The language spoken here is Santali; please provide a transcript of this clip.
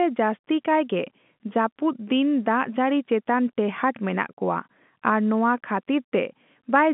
ᱨᱮ ᱡᱟᱥᱛᱤᱠᱟᱭᱜᱮ ᱡᱟᱹᱯᱩᱫ ᱫᱤᱱ ᱫᱟᱜ ᱡᱟᱹᱲᱤ ᱪᱮᱛᱟᱱ ᱴᱮᱸᱦᱟᱴ ᱢᱮᱱᱟᱜ ᱠᱚᱣᱟ ᱟᱨ ᱱᱚᱣᱟ ᱠᱷᱟᱹᱛᱤᱨᱛᱮ ᱵᱟᱭ